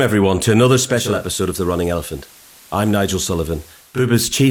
everyone, to another special episode of The Running Elephant. I'm Nigel Sullivan, Bupa's Chief